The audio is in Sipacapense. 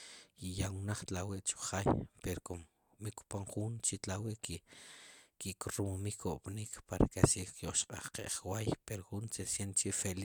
kya'wnaj chujay pero como mitpon jun chi talaw' ki' rumumik ko'pnik para que asi kyo'kxqaj qek woy pero jun se siente chi' feliz